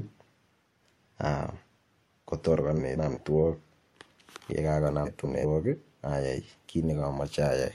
kotor konam network yekakonam network ayay kiit nekamache ayay.